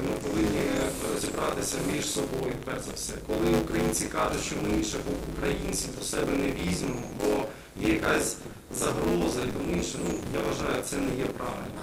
ми повинні розібратися між собою. Перш за все, коли українці кажуть, що ми інших українців до себе не візьмемо, бо є якась загроза і тому інше. Ну я вважаю, це не є правильно. Можна